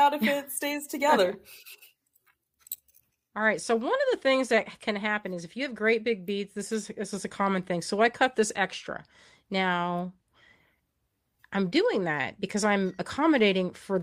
out if it stays together. All right. So one of the things that can happen is if you have great big beads, this is this is a common thing. So I cut this extra. Now I'm doing that because I'm accommodating for